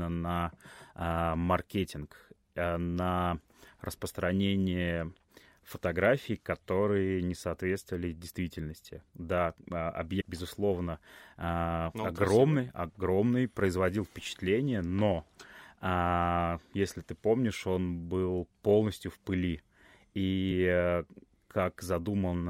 на маркетинг Э, на распространение фотографий, которые не соответствовали действительности. Да, а, объект, безусловно, а, но ну, огромный, красивый. огромный, производил впечатление, но, а, если ты помнишь, он был полностью в пыли. И э, как задумано